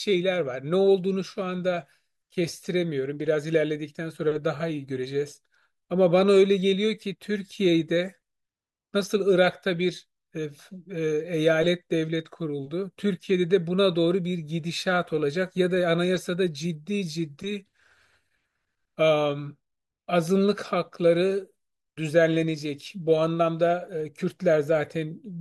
şeyler var. Ne olduğunu şu anda kestiremiyorum. Biraz ilerledikten sonra daha iyi göreceğiz. Ama bana öyle geliyor ki Türkiye'de nasıl Irak'ta bir e, e, eyalet devlet kuruldu. Türkiye'de de buna doğru bir gidişat olacak ya da anayasada ciddi ciddi am, azınlık hakları düzenlenecek. Bu anlamda e, Kürtler zaten